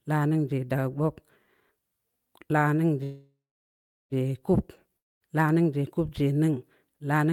la neng ndjai daagwa la neng ndjai kup la neng ndjai kup jai neng la